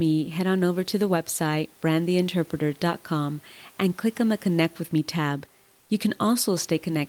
me, head on over to the website brandtheinterpreter.com and click on the Connect with Me tab. You can also stay connected